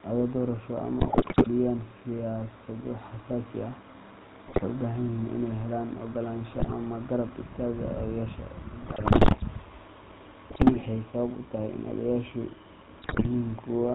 codad doorasho ama u fuliyaan siyaasado xasaasi ah – waxay u baahan yihiin inay helaan oggolaanshaha ama garab istaagga odayaasha dhaqanka. Tani waxay sabab u tahay in odayaashu yihiin kuwa